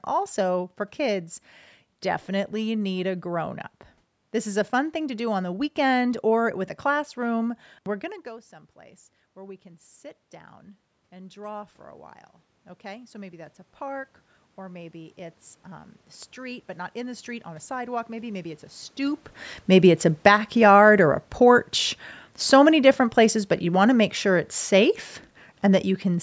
also for kids, definitely you need a grown up. This is a fun thing to do on the weekend or with a classroom. We're going to go someplace where we can sit down and draw for a while. Okay, so maybe that's a park, or maybe it's um, street, but not in the street, on a sidewalk, maybe. Maybe it's a stoop, maybe it's a backyard or a porch. So many different places, but you want to make sure it's safe and that you can